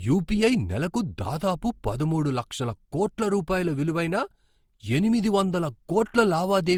UPI నెలకు దాదాపు పదమూడు లక్షల కోట్ల రూపాయల విలువైన ఎనిమిది వందల కోట్ల లావాదేవీలను